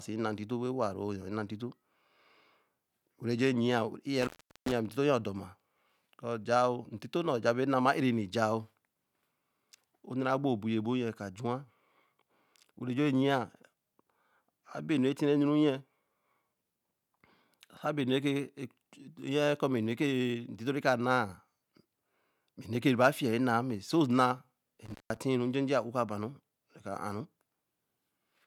sina ntito be waaro si na ntito were jue enyia iɛru ayɔ̃ dɔma. Kɔɔ jao ntito nnɔ jao be nama ereri jao? ɔnɛ rā gbo obui ebo nyɛ kajūa, werejue niya saa be nu rɛ̃ tinɛ nūrū nnyɛ, sabe nneke ntito rɛkanaa beenu ke reba fia enna mɛ sona mɛnu katii ru njenje mɛ a'u ka bāru nɛka āru-